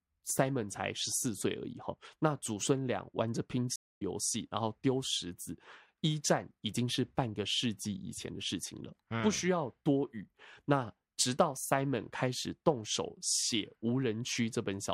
，Simon 才十四岁而已吼，那祖孙俩玩着拼字游戏，然后丢石子，一战已经是半个世纪以前的事情了，不需要多语。那直到 Simon 开始动手写《无人区》这本小